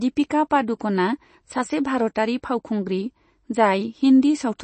दिपिका पादुक'णआ सासे भारतारि फावखुंग्रि जाय हिन्दी